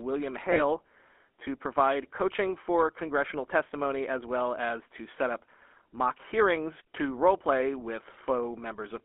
WilmerHale to provide coaching for congressional testimony as well as to set up mock hearings to role play with faux members of